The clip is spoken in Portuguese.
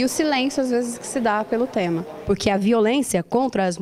o silêncio às vezes que se dá pelo tema. Porque a violência contra as